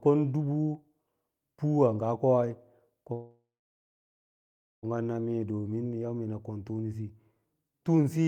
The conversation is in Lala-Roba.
kon dubu pu wa ngaa koi ko ngɚ domin nɚn yau mee kɚnɚ kon tonesi tunsiyi